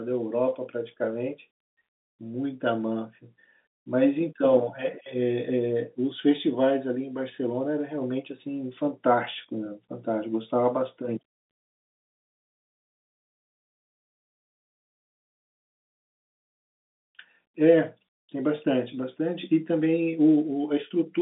da Europa, praticamente, muita máfia. Mas então, é, é, é, os festivais ali em Barcelona era realmente assim fantástico, né? Fantástico, gostava bastante. É, tem bastante, bastante. E também o, o- a estrutura